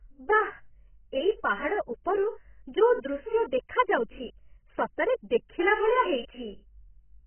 ବାଃ! ଏଇ ପାହାଡ଼ ଉପରୁ ଯୋଉ ଦୃଶ୍ୟ ଦେଖାଯାଉଛି, ସତରେ ଦେଖିଲାଭଳିଆ ହେଇଛି!